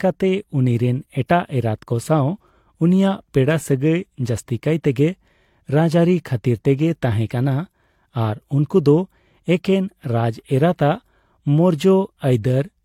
ᱞᱮᱠᱟᱛᱮ, ᱩᱱᱤᱨᱮᱱ ᱮᱴᱟᱜ ᱮᱨᱟᱛ ᱠᱚ ᱥᱟᱣ ᱩᱱᱤᱭᱟᱜ ᱯᱮᱲᱟ ᱥᱟᱹᱜᱟᱹᱭ ᱡᱟᱹᱥᱛᱤ ᱠᱟᱭᱛᱮᱜᱮ ᱨᱟᱡᱟᱹᱨᱤ ᱠᱷᱟᱹᱛᱤᱨ ᱛᱮᱜᱮ ᱛᱟᱦᱮ ᱠᱟᱱᱟ ᱟᱨ ᱩᱱᱠᱩ ᱫᱚ ᱮᱠᱮᱱ ᱨᱟᱡᱮᱨᱟᱛᱼᱟᱜ ᱢᱚᱨᱡᱽ ᱟᱹᱭᱫᱟᱹᱨ